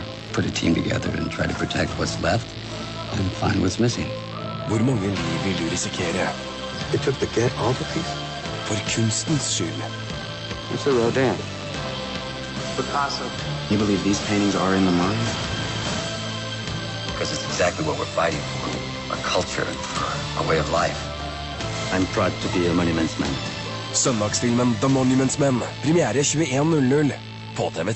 put a team together and try to protect what's left and find what's missing. Hvor mange liv vil du risikere? They took the get all the piece. For kunstens skyld. It's a Rodin. Picasso. You believe these paintings are in the mind? Because it's exactly what we're fighting for. A culture, a way of life. I'm proud to be a Monuments Man. Søndagsfilmen The Monuments Men, premiere 21.00 på